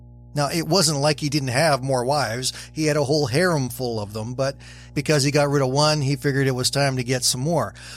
Now, it wasn't like he didn't have more wives. He had a whole harem full of them, but because he got rid of one, he figured it was time to get some more.